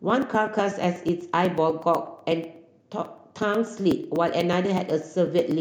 one carcass has its eyeball gorge and tongue slit while another had a severe